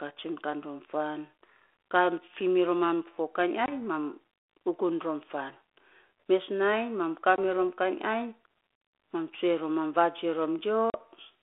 tsun kan faan, ka fi romam kainy ainy mam ugun rom faan mes nainy mam kamirou kainy ainy, mam tsue rom mam vagio rom, yo,